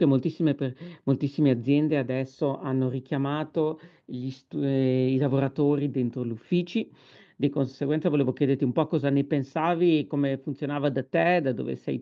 moltissime, per- moltissime aziende adesso hanno richiamato gli stu- eh, i lavoratori dentro gli uffici, di conseguenza volevo chiederti un po' cosa ne pensavi, come funzionava da te, da dove sei